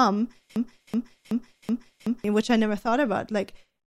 mom, me, which I never thought about, like,